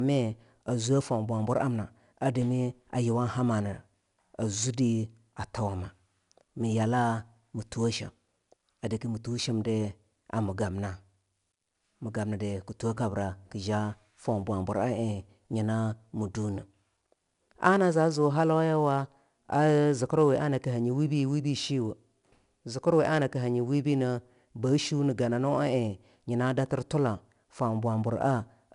mii a zwo foh bwabur amnina a dami a yuwan hamana a zuddi a thawama mii yala mii thuwo sham a dake mii thuh shimdi a mii gamna mii gamna dii ki thwo kabra kii jah for bwabura en nyina mii duneh ana zazu halauyawa zikirwe kii ha nyi we bineh we bii shiweh zikirwe kii hanyi we bii shiweh zkikrwu kii hanyi wibineh ba shunneh gananu a nyina datir thula foh bwabura